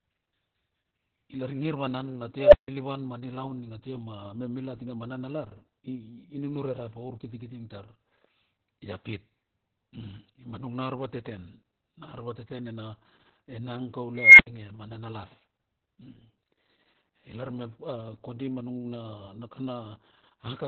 lar ingir vanan atia lilivan ma nialun ungatia ma memila tinge mananalar i inunure rap urkitikiti ing tar ia pit. Ma nung na arvateten. Na arvatenten nena enang kaule atinge ma mana lar. I lar mepa kondi manung na nakana akakur